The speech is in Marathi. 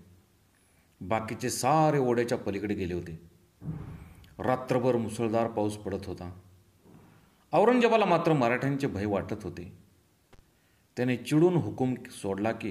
बाकीचे सारे ओढ्याच्या पलीकडे गेले होते रात्रभर मुसळधार पाऊस पडत होता औरंगजेबाला मात्र मराठ्यांचे भय वाटत होते त्याने चिडून हुकूम सोडला की